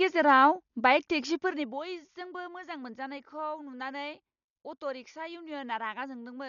गेजेराव बाइक टेक्सिफोरनि बयजोंबो मोजां मोनजानायखौ नुनानै अट' रिक्शा इउनियनआ रागा जोंदोंमोन।